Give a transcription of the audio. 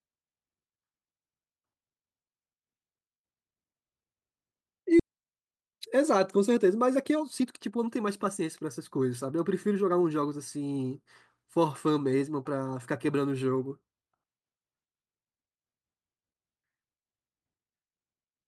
Isso, Exato, com certeza. Mas aqui eu sinto que, tipo, eu não tenho mais paciência pra essas coisas, sabe? Eu prefiro jogar uns jogos assim, for fun mesmo, pra ficar quebrando o jogo.